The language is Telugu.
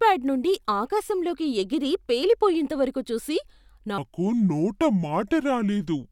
నుండి ఆకాశంలోకి ఎగిరి పేలిపోయేంతవరకు చూసి నాకు నోట మాట రాలేదు.